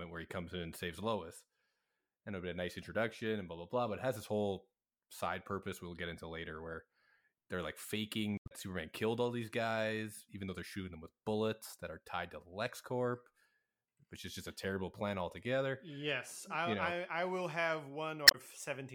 where he comes in and saves Lois. And it'll be a nice introduction and blah, blah, blah. But it has this whole side purpose we'll get into later where they're like faking that Superman killed all these guys, even though they're shooting them with bullets that are tied to LexCorp, which is just a terrible plan altogether. Yes, I, you know, I, I, will have one or seventeen